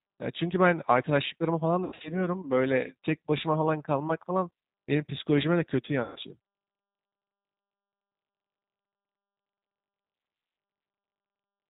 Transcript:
Ya çünkü ben arkadaşlıklarımı falan da seviyorum. Böyle tek başıma falan kalmak falan benim psikolojime de kötü yansıyor.